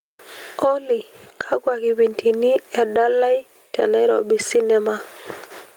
olly kakwa kipindini edalai te nairobi cinema